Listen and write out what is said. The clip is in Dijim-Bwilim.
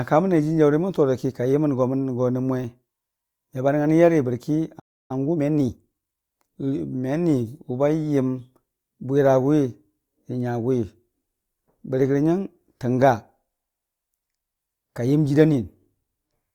kamən ne jənii jaʊri mən torəki kayəmən go nən mwe meba nəngnga nən yari bənə hangʊ menni men n'ni wʊba yəm bwiragʊwi rə nyagʊwi bʊrigərə nyang tənga ka yəm jiirda niyən